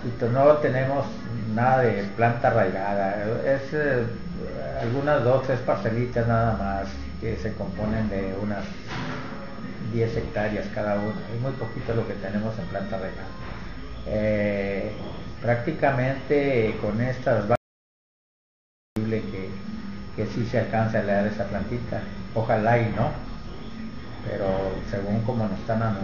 no tenemos nada de planta arraigada. Es eh, algunas dos, tres parcelitas nada más que se componen de unas 10 hectáreas cada una. Es muy poquito lo que tenemos en planta arraigada. Eh, prácticamente con estas posible que que sí se alcanza a leer esa plantita. Ojalá y no, pero según como nos están